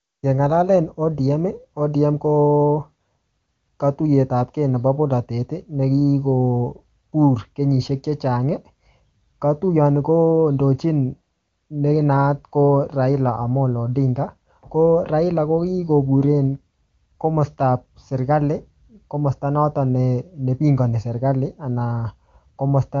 Keng'alalen ODM, ODM ko katuyetapke nebo bolotet, nekikobur kenyisiek chechang. Katuyot ni kondochin ne naat ko Raila Amollo Odinga. Ko Raila ko kikoburen komastap serikali, komasta notok ne-ne pingani serikali, anan komasta